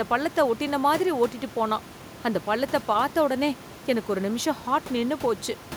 பள்ளத்த ஒட்டின மாதிரி ஓட்டிட்டு போனான், அந்த பள்ளத்த பார்த்த உடனே எனக்கு ஒரு நிமிஷம் ஹார்ட் நின்னு போச்சு